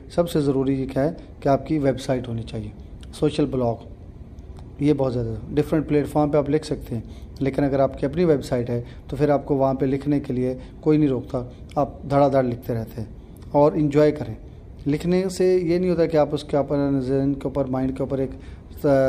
सबसे ज़रूरी ये क्या है कि आपकी वेबसाइट होनी चाहिए सोशल ब्लॉग ये बहुत ज़्यादा डिफरेंट प्लेटफॉर्म पे आप लिख सकते हैं लेकिन अगर आपकी अपनी वेबसाइट है तो फिर आपको वहाँ पे लिखने के लिए कोई नहीं रोकता आप धड़ाधड़ लिखते रहते हैं और इन्जॉय करें लिखने से ये नहीं होता कि आप उसके ऊपर जहन के ऊपर माइंड के ऊपर एक